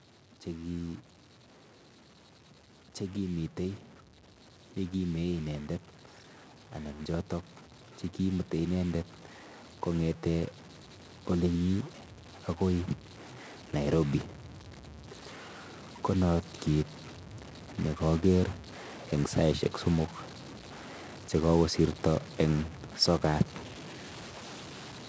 chekimite yekimee inendet anan chotok chekiimute inendet kong'ete olenyii akoi Nairobi. Ko not kit nekaker eng saishek somok chekakosirto eng sokat.